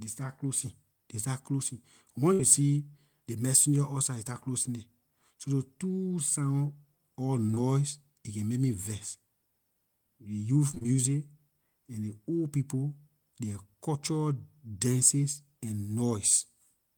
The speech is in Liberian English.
they start closing they start closing once you see ley messenger outside ley start closing it so those two sound or noise aay can make make me vex youth music and ley old people their cultural dances and noise